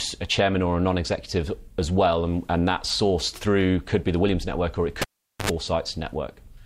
a chairman or a non-executive as well, and, and, that's sourced through, could be the Williams network or it could Foresight's network.